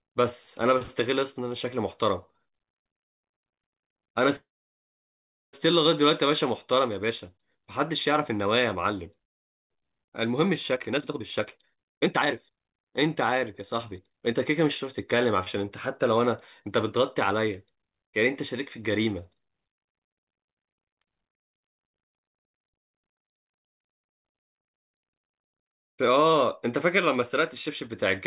بس انا بستغل اصلا ان انا شكلي محترم انا ستيل لغايه دلوقتي يا باشا محترم يا باشا محدش يعرف النوايا يا معلم المهم الشكل الناس بتاخد بالشكل انت عارف انت عارف يا صاحبي انت كده كده مش هتروح تتكلم عشان انت حتى لو انا انت بتغطي عليا يعني انت شريك في الجريمه اه انت فاكر لما سرقت الشبشب بتاع